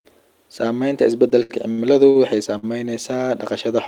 Saamaynta isbeddelka cimiladu waxay saamaynaysaa dhaqashada